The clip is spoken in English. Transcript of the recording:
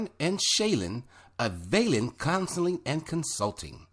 and Shaylin of Valen Counseling and Consulting.